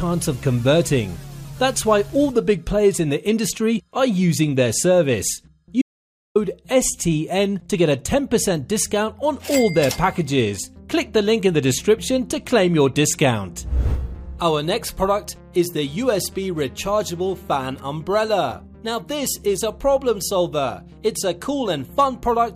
chance of converting. That's why all the big players in the industry are using their service. Use code STN to get a 10% discount on all their packages. Click the link in the description to claim your discount. Our next product is the USB rechargeable fan umbrella. Now this is a problem solver. It's a cool and fun product